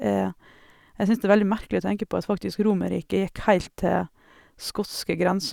er Jeg syns det er veldig merkelig å tenke på at faktisk Romerriket gikk heilt til skotske grensa.